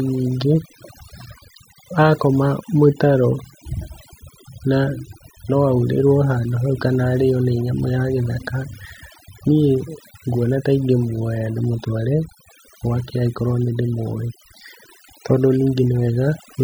nyingĩ akoma mũtaro no aurĩrwo handũ hau kana arĩo nĩ nyamũ ya gĩthaka. Niĩ nguona ta ingĩmuoya ndĩmũtware gwake andĩkorwo nĩ ndĩmũwĩ tondũ nĩ wega